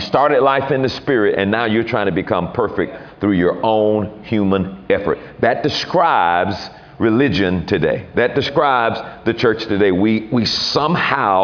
started life in the spirit, and now you're trying to become perfect through your own human effort. That describes religion today. That describes the church today. We, we somehow,